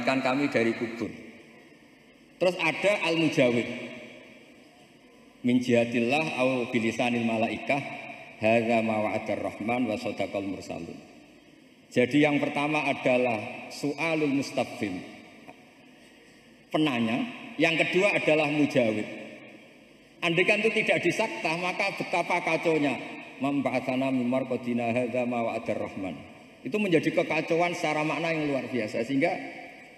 kami dari kubur? Terus ada al mujawid. Min jihadillah au bilisanil malaikah hadza ma wa'adar rahman wa sadaqal mursalun. Jadi yang pertama adalah su'alul mustafim. Penanya, yang kedua adalah mujawid. Andikan itu tidak disaktah maka betapa kaconya. membahasana mimar kodina hadza ma wa'adar rahman. Itu menjadi kekacauan secara makna yang luar biasa sehingga